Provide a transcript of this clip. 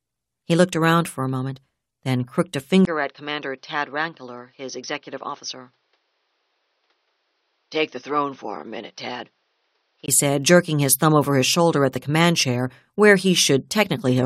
He looked around for a moment then crooked a finger at Commander Tad Rankler, his executive officer. Take the throne for a minute, Tad, he said, jerking his thumb over his shoulder at the command chair, where he should technically have